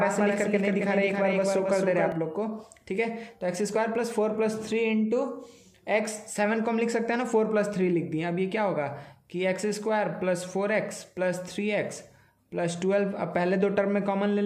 बार बार ऐसे लिख करके नहीं दिखा रहे एक बार बस शो कर दे रहे आप लोग को ठीक है तो x square plus four plus three into x seven को हम लिख सकते हैं ना फोर प्लस थ्री लिख दिए अब ये क्या होगा कि x square plus four x plus three x plus twelve अब पहले दो टर्म में कॉमन ले